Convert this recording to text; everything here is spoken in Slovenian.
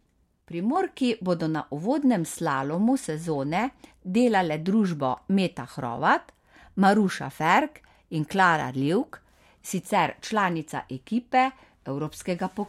Primorki bodo na uvodnem slalomu sezone delale družbo Meta Hrovat, Maruša Ferk in Klara Livk, sicer članica ekipe evropskega